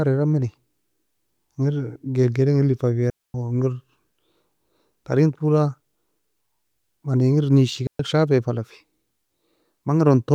era meni. Engir gelgliar engir lifa fera taren toula, mani engir neishi galag shafei fala fe, manga eron